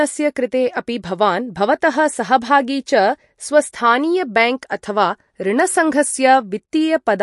ऋणस्य कृते अपि भवान् भवतः सहभागी च स्वस्थानीयबैङ्क् अथवा ऋणसङ्घस्य